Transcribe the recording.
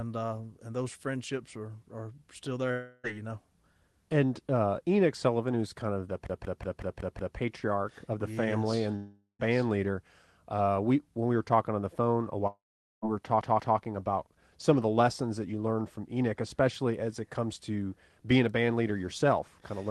uh, and those friendships are, are still there you know and uh, Enoch Sullivan, who's kind of the patriarch of the yes. family and band leader. Uh, we when we were talking on the phone a while were talking about some of the lessons that you learned from Enoch, especially as it comes to being a band leader yourself, kind of